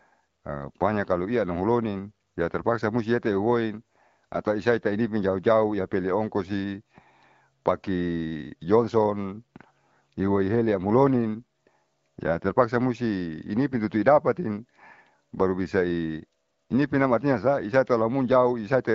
pokonya kalu iyanam ulonin ya terpaksa musti iyate huoin atau isaite ini pi jauh jauh yapele ongkosi paki jongson yuoiele amuloni siam terpaksa musti inipin tutu idapati baru bisai nipinam artinyasa isata laumun jauh